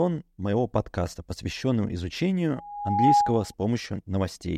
моего подкаста, посвященного изучению английского с помощью новостей.